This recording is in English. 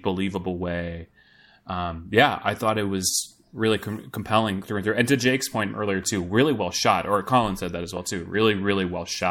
believable way. Um, yeah, I thought it was really com- compelling through and through. And to Jake's point earlier too, really well shot. Or Colin said that as well too. Really, really well shot.